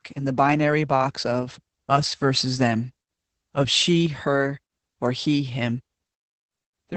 in the binary box of us versus them, of she, her, or he, him.